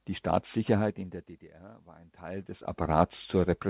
Die Staatssicherheit in der D-D-R war ein Teil des Apparats zur